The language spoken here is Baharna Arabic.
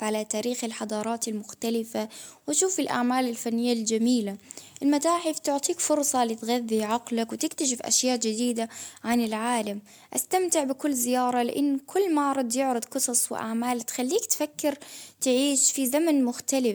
على تاريخ الحضارات المختلفة ،وشوف الأعمال الفنية الجميلة، المتاحف تعطيك فرصة لتغذي عقلك وتكتشف أشياء جديدة عن العالم، أستمتع بكل زيارة لإن كل معرض يعرض قصص وأعمال تخليك تفكر تعيش في زمن مختلف،